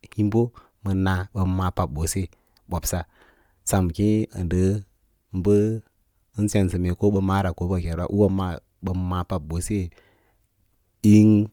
trim bo ma na bəm maꞌâ pabbose. ɓoɓosa sam ke ə ndə bə ən sen sə ko bə maꞌaraɓs ûwâ mas bəm maꞌā pabbose yin